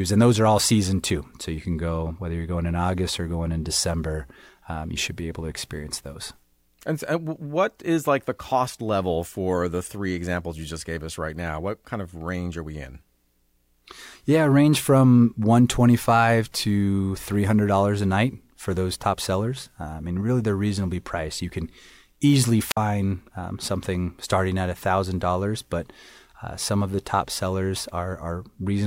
And those are all season two, so you can go whether you're going in August or going in December. Um, you should be able to experience those. And, what is like the cost level for the three examples you just gave us right now? What kind of range are we in? Yeah, range from 125 to $300 a night for those top sellers. Uh, I mean, really, they're reasonably priced. You can easily find um, something starting at $1,000, but uh, some of the top sellers are, are reasonably